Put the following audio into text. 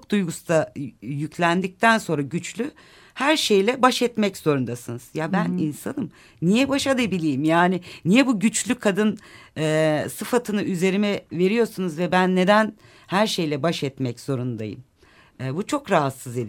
duygusu da yüklendikten sonra güçlü her şeyle baş etmek zorundasınız. Ya ben Hı-hı. insanım. Niye baş edebileyim? Yani niye bu güçlü kadın e, sıfatını üzerime veriyorsunuz ve ben neden her şeyle baş etmek zorundayım? E, bu çok rahatsız